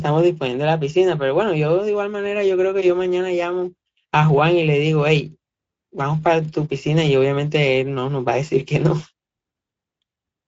estamos disponiendo de la piscina, pero bueno, yo de igual manera, yo creo que yo mañana llamo a Juan y le digo, hey, vamos para tu piscina y obviamente él no nos va a decir que no.